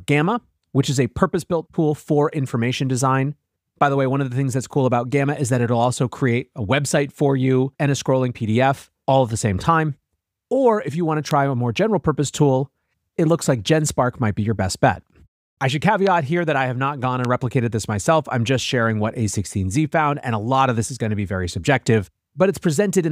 Gamma, which is a purpose built tool for information design, by the way, one of the things that's cool about Gamma is that it'll also create a website for you and a scrolling PDF all at the same time. Or if you want to try a more general purpose tool, it looks like GenSpark might be your best bet. I should caveat here that I have not gone and replicated this myself. I'm just sharing what A16Z found, and a lot of this is going to be very subjective, but it's presented in